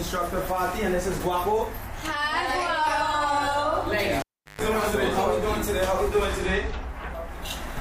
instructor, ffawty, and this is Guapo. Hi, Guapo. how doing today? How are we doing today? How are we doing today?